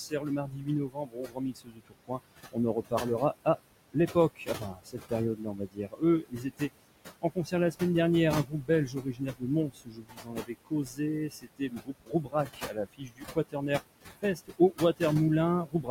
concert le mardi 8 novembre au Grand Mix de Tourcoing, on en reparlera à l'époque, enfin cette période-là on va dire, eux, ils étaient en concert la semaine dernière, un groupe belge originaire de Mons, je vous en avais causé, c'était le groupe Roubrac à l'affiche du Quaternaire Fest au Watermoulin. Roubrac,